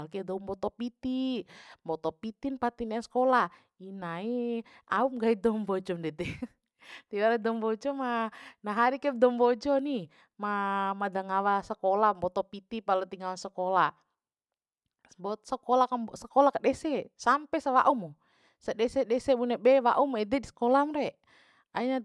ke doum mboto piti mboto pitin pat ti ne'e skola inaee aup nggahi dou mbojo ndede tiwara dou mbojo ma na hari kaim dou mbojo ni ma ma dangawa sakola mboto piti pala tingawa sakola sakola kam sakola ka dese sampe sa waum sa dese dese bune be waum ede bune be waum ede skolam re aina